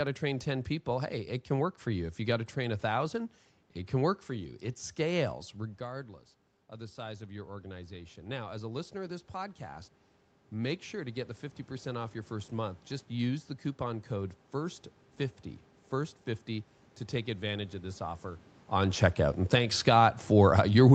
to train 10 people, hey, it can work for you. If you got to train a thousand, it can work for you. It scales regardless of the size of your organization. Now, as a listener of this podcast, make sure to get the 50% off your first month. Just use the coupon code FIRST50, FIRST50 to take advantage of this offer on checkout. And thanks, Scott, for uh, your wisdom